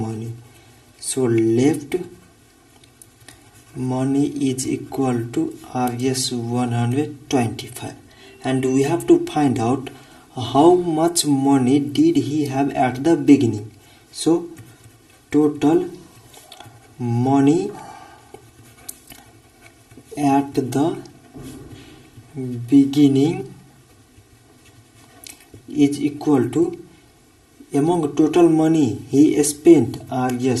money so left money is equal to rs 125 and we have to find out how much money did he have at the beginning so total money at the beginning is equal to among total money he spent rs